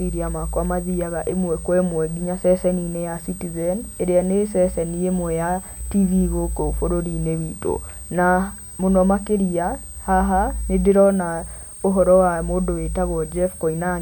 meciria makwa mathiaga ĩmwe kwa ĩmwe nginya ceceni-inĩ ya Citizen ĩrĩa ni ceceni ĩmwe ya TV gũkũ bũrũri-inĩ witũ. Na mũno makĩria haha nĩndĩrona ũhoro wa mũndũ wĩtagwo Jeff Koinange